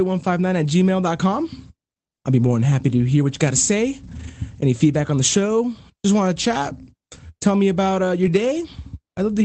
squid159 at gmail.com. I'll be more than happy to hear what you got to say. Any feedback on the show? Just want to chat? Tell me about uh, your day? I'd love to